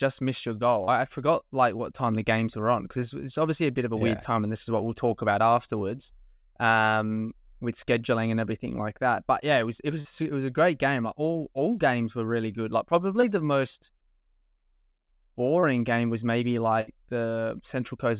just missed your goal. I, I forgot like what time the games were on because it's, it's, obviously a bit of a yeah. weird time, and this is what we'll talk about afterwards, um, with scheduling and everything like that. But yeah, it was it was it was a great game. Like all all games were really good. Like probably the most boring game was maybe like the Central Coast